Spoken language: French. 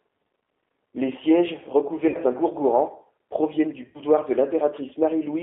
Les sièges, recouvert d'un gourgouran, proviennent du boudoir de l'impératrice Marie-Louise